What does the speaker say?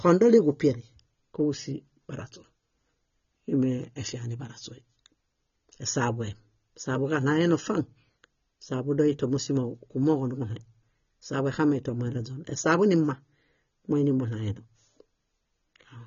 exondoli ġupieri kóġusi baraśu. Íi mee- efia nibaraśui. Esaaḃue, esaaḃu ġaɭãyeno faŋ, esaaḃu dointo músimo kumooġo niġuɭaĩ. Esaaḃu exameinto moreźon, esaaḃu nima, muini muɭãyeno.